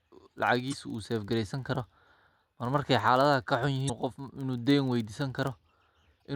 lacagii uu safe-gareysan karo. Markay xaaladaha ka xun yihiin inuu qof inuu deyn weydisan karo?